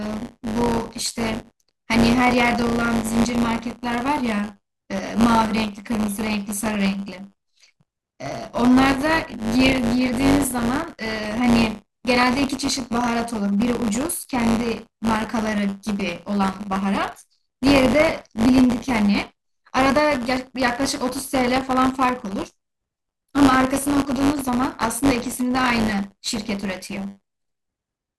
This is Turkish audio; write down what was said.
bu işte hani her yerde olan zincir marketler var ya e, mavi renkli, kırmızı renkli, sarı renkli. Ee, onlarda gir, girdiğiniz zaman e, hani genelde iki çeşit baharat olur. Biri ucuz, kendi markaları gibi olan baharat. Diğeri de bilindik hani. Arada ger- yaklaşık 30 TL falan fark olur. Ama arkasını okuduğunuz zaman aslında ikisini de aynı şirket üretiyor.